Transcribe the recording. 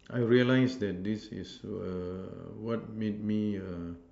I realize that this is err what made me err